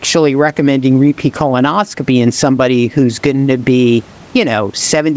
actually recommending repeat colonoscopy in somebody who's going to be, you know,